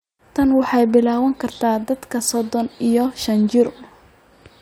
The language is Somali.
Tani waxay bilaabmi kartaa da'da sodon iyo shan jir.